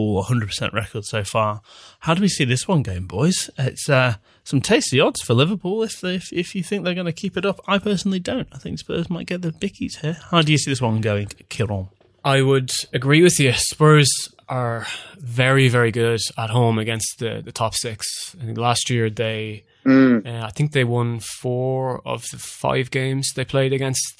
100% record so far. How do we see this one going, boys? It's uh, some tasty odds for Liverpool if they, if, if you think they're going to keep it up. I personally don't. I think Spurs might get the bickies here. How do you see this one going, Ciaran? I would agree with you. Spurs are very, very good at home against the, the top six. I think last year they, mm. uh, I think they won four of the five games they played against